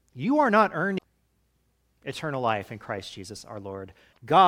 You are not earning eternal life in Christ Jesus our Lord.